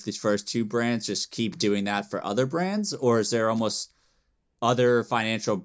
these first two brands, just keep doing that for other brands, or is there almost other financial